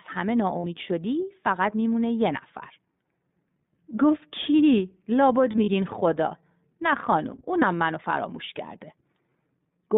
همه ناامید شدی فقط میمونه یه نفر گفت کی؟ لابد میگین خدا نه خانم اونم منو فراموش کرده